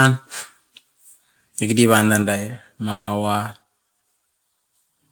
diki diki eva nanda'i noua.